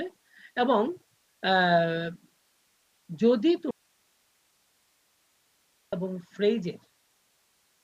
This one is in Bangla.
এবং যদি এবং ফ্রেজের